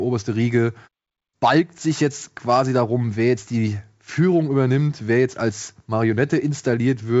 oberste Riege balgt sich jetzt quasi darum, wer jetzt die Führung übernimmt, wer jetzt als Marionette installiert